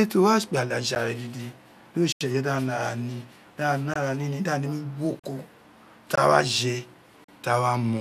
to wi ekpene aja re dede do ritse do je di aghan ne ara rin da ghan gba nemi gwoko ta wa fe ta ghan wa mon